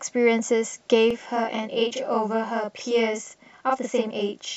experiences gave her an edge over her peers of the same age